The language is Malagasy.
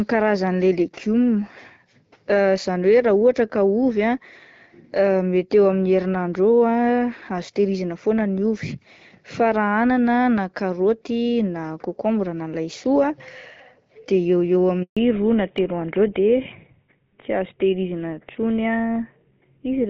amin'ny karazan'ilay legioma izany hoe raha ohatra ka ovy mety eo amin'ny herinandro eo ah azo tehirizina foana ny ovy ,fa raha anana na karoty na kokombra na laiso ah de eo eo amin'ny roa na telo andro eo de tsy azo tehirizina intsony ah izy